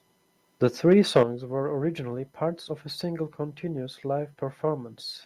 The three songs were originally parts of a single continuous live performance.